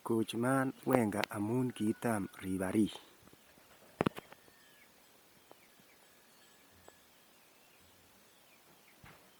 Koeman Wenger amun kaitam rebarree